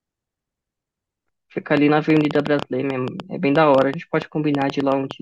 Fica ali na Avenida Brasileira, mesmo. é bem da hora. A gente pode combinar de ir lá um